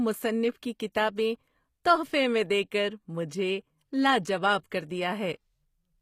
مصنف کی کتابیں تحفے میں دے کر مجھے لاجواب کر دیا ہے!